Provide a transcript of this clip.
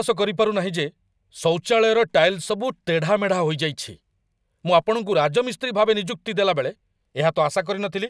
କରିପାରୁ ନାହିଁ ଯେ ଶୌଚାଳୟର ଟାଇଲ୍ ସବୁ ତେଢ଼ାମେଢ଼ା ହୋଇଯାଇଛି! ମୁଁ ଆପଣଙ୍କୁ ରାଜମିସ୍ତ୍ରୀ ଭାବେ ନିଯୁକ୍ତି ଦେଲାବେଳେ ଏହା ତ ଆଶା କରିନଥିଲି।